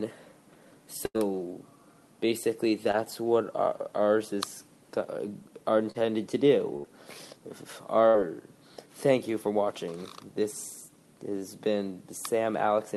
so basically that's what our, ours is are intended to do. Our thank you for watching. This has been Sam, Alex,